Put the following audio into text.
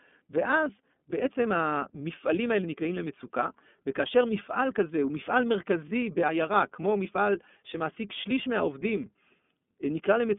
ואז בעצם המפעלים האלה נקלעים למצוקה, וכאשר מפעל כזה הוא מפעל מרכזי בעיירה, כמו מפעל שמעסיק שליש מהעובדים, אה, נקלע